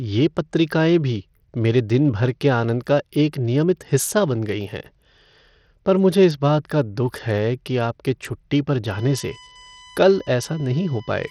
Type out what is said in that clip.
ये पत्रिकाएँ भी मेरे दिन भर के आनंद का एक नियमित हिस्सा बन गई हैं, पर मुझे इस बात का दुख है कि आपके छुट्टी पर जाने से कल ऐसा नहीं हो पाएगा।